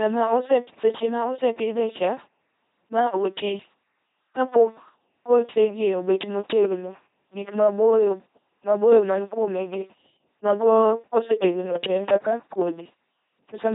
sama ose, seche ma osepidhe cha, ma oti, ka pok kothe gi obet motegno, gik maboyo, maboyo mani kuome gi. Mago ka osetegno to en kaka kodhi. To sama